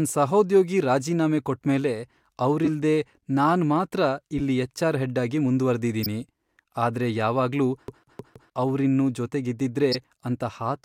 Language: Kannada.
ಸಹೋದ್ಯೋಗಿ ರಾಜೀನಾಮೆ ಕೊಟ್ಮೇಲೆ ಅವ್ರಿಲ್ದೇ ನಾನ್ ಮಾತ್ರ ಇಲ್ಲಿ ಎಚ್.ಆರ್. ಹೆಡ್ಆಗಿ ಮುಂದ್ವರ್ದಿದೀನಿ, ಆದ್ರೆ ಯಾವಾಗ್ಲೂ ಅವ್ರಿನ್ನೂ ಜೊತೆಗಿದ್ದಿದ್ರೇ ಅಂತ ಹಾತೊರ್ಯೋ